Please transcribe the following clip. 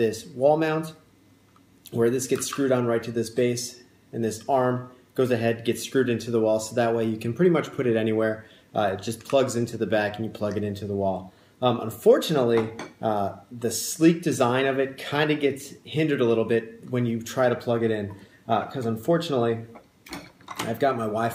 this wall mount where this gets screwed on right to this base and this arm goes ahead, gets screwed into the wall. So that way you can pretty much put it anywhere. Uh, it just plugs into the back and you plug it into the wall. Um, unfortunately, uh, the sleek design of it kind of gets hindered a little bit when you try to plug it in because uh, unfortunately I've got my Wi-Fi